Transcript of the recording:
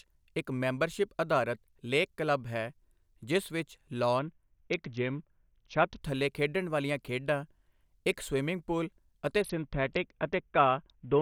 ਇੱਕ ਮੈਂਬਰਸ਼ਿਪ ਅਧਾਰਤ lake club ਹੈ ਜਿਸ ਵਿੱਚ ਲਾਅਨ, ਇੱਕ ਜਿੰਮ ਛੱਤ ਥੱਲੇ ਖੇਡਣ ਵਾਲੀਆ ਖੇਡਾਂ, ਇੱਕ ਸਵਿਮਿੰਗ ਪੂਲ ਅਤੇ ਸਿੰਥੈਟਿਕ ਅਤੇ ਘਾਹ